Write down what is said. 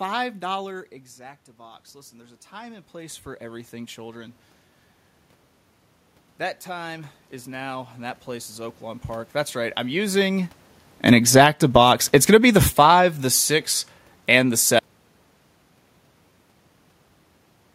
$5 box. Listen, there's a time and place for everything, children. That time is now, and that place is Oaklawn Park. That's right. I'm using an box. It's going to be the 5, the 6, and the 7. Alex's